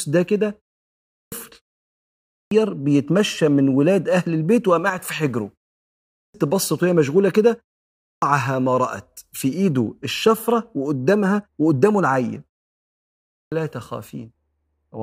ده كده طفل صغير بيتمشى من ولاد اهل البيت وقام قاعد في حجره فالست بصت وهي مشغوله كده فراعها ما رأت في ايده الشفره وقدامها وقدامه العيل لا تخافين